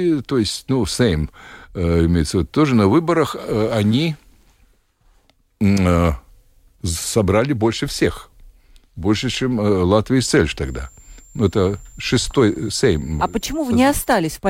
то есть, ну, Сейм, имеется, тоже на выборах они Э, собрали больше всех. Больше, чем э, Латвия и Сельш тогда. Ну, это шестой э, сейм. А почему вы не остались в